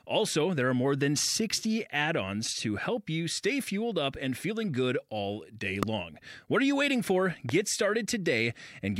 Also, there are more than 60 add ons to help you stay fueled up and feeling good all day long. What are you waiting for? Get started today and